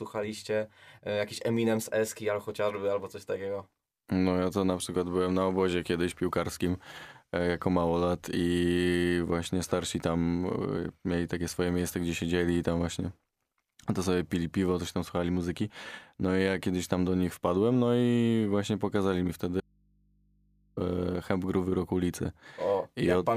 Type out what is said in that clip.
słuchaliście, e, jakiś Eminem z Eski albo chociażby, albo coś takiego? No ja to na przykład byłem na obozie kiedyś piłkarskim e, jako małolat i właśnie starsi tam e, mieli takie swoje miejsce, gdzie siedzieli i tam właśnie to sobie pili piwo, coś tam słuchali muzyki. No i ja kiedyś tam do nich wpadłem, no i właśnie pokazali mi wtedy, e, gruwy Rok Ulicy. O, I jak od,